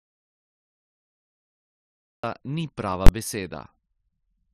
ni prava beseda.